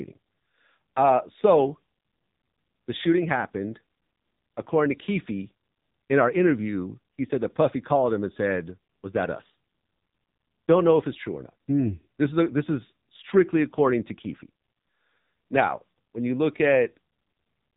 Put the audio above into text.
Uh, so the shooting happened. According to Keefe, in our interview, he said that Puffy called him and said, was that us? Don't know if it's true or not. Mm. This is a, this is strictly according to Keefe. Now, when you look at